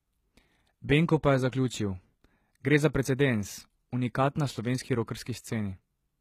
Benko pa je zaključil: 'Gre za precedens, unikat na slovenski rokerski sceni.